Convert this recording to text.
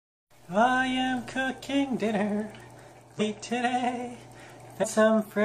I am cooking dinner. late today. some